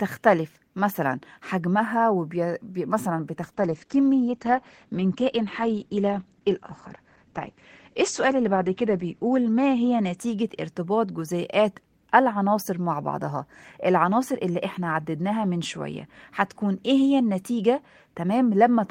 بتختلف مثلا حجمها وبي... بتختلف كميتها من كائن حي إلى الآخر طيب إيه السؤال اللي بعد كده بيقول ما هي نتيجة ارتباط جزيئات العناصر مع بعضها العناصر اللي احنا عددناها من شوية هتكون ايه هي النتيجة تمام لما